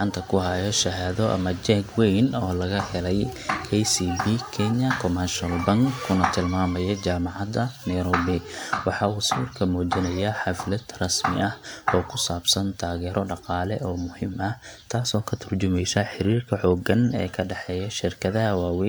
gacanta ku haya shahaado ama jeeg weyn oo laga helay KCB Kenya Commercial Bank kuna tilmaamaya Jaamacadda Nairobi. Waxa uu sawirku muujinayaa xaflad rasmi ah oo ku saabsan taageero dhaqaale oo muhiim ah, taasoo ka tarjumeysa xiriirka xooggan ee ka dhexeeya shirkadaha waaweyn